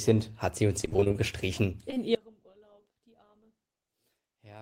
sind, hat sie uns die Wohnung gestrichen. In ihrem